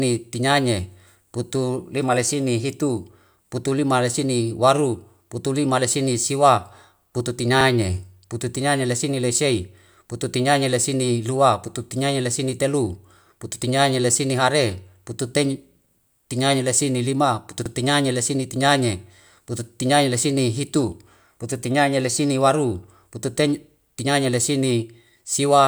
tinaine, putulima leisine hitu, putulima leisine waru, putulima leisine siwa, pututinaine. Pututinaine lesine laisei, pututinaine lesine lua, pututinaine lesine telu, pututinaine lesine hare, pututinaine lesine lima, pututinaine lesine tinaine, pututinaine lesine hitu, pututinaine lesine waru, pututinaine lesine siwa,